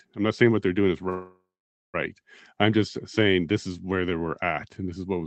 I'm not saying what they're doing is right. I'm just saying this is where they were at, and this is what